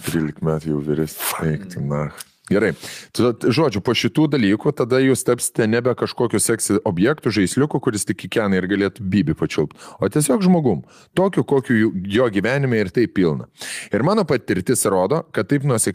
13 metų jau vyresnis. Eik, tu, na. Gerai. Žodžiu, po šitų dalykų tada jūs tapsite nebe kažkokiu seksi objektu, žaisliuku, kuris tik kikena ir galėtų bybį pačiulpti, o tiesiog žmogum, tokiu, kokiu jo gyvenime ir tai pilna. Ir mano patirtis rodo, kad taip nuosekliai